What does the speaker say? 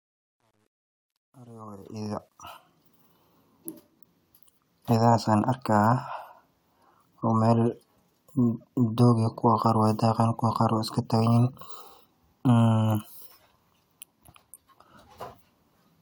ari iyo ida oo meela doog ah daaqi haayan kuwa qaar waay iska taagan